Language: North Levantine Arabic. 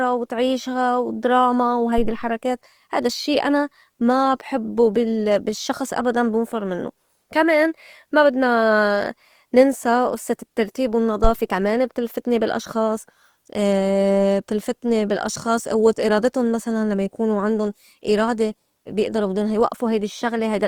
وتعيشها ودراما وهيدي الحركات هيدا الشّي أنا ما بحبّو بال- بالشّخص أبداً بنفُر منّو، كمان ما بدنا ننسى قصّة الترتيب والنّضافة كمان بتلفتني بالأشخاص، بتلفتني بالأشخاص قوّة إرادةٌ مسلاً لمّا يكونوا عندّن إرادة بيئدرو بدُّن يوئفو هيدي الشّغلة هيدا